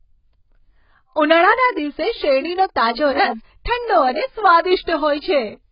ઉનાળાના દિવસે શેરડીનો તાજો રસ ઠંડો અને સ્વાદિષ્ટ હોય છે.